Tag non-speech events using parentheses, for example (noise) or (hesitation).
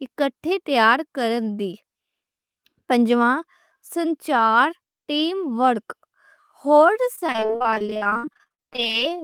اکھٹّے تیار کرنی۔ (hesitation) پنجواں سنچار، ٹیم ورک۔ ہوڑ صاحب والیاں تے